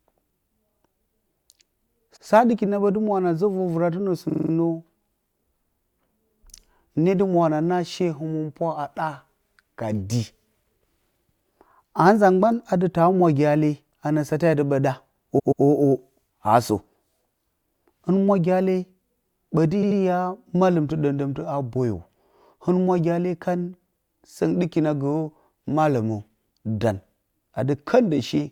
su dɨ ki na dɨ we na zə vər vɨratɨnə sɨnə hɨne dɨ mwe na naa she həmənpwa a ɗak dii a nza mban atɨ ta mwa diyale anə sate a dɨ ɓə ɗa 0-0 a sə hɨn mwa diyale ɓə dɨ ya malɨmtɨ ɗəmɗəmtə a boyə hɨn mwa diyale kon sɨng ɗiki na gə malamo dan a dɨ kən də she